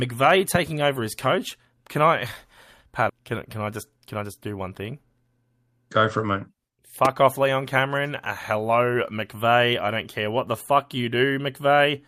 McVeigh taking over as coach. Can I, Pato? Can can I just can I just do one thing? Go for it, mate. Fuck off, Leon Cameron. Uh, hello, McVeigh. I don't care what the fuck you do, McVeigh